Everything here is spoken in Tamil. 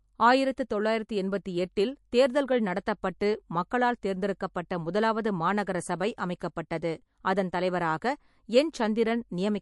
ஆயிரத்து தொள்ளாயிரத்தி எண்பத்தி எட்டில் தேர்தல்கள் நடத்தப்பட்டு மக்களால் தேர்ந்தெடுக்கப்பட்ட முதலாவது மாநகர சபை அமைக்கப்பட்டது. அதன் தலைவராக என். சந்திரன்